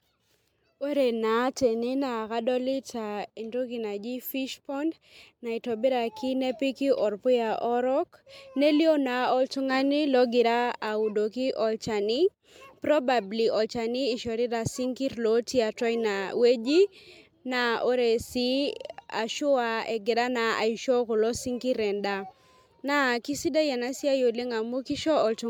Ore naa tene naa kadolta fish pond naitobira oltung'ani nepik orpuya orok nelioo naa oltung'ani ogira oudoki olchani probably olchani ishorita isinkirr otii atua inewueji naa ore sii ashu egira aisho kulo sinkirr endaa naa kesidai ena siai amu kisho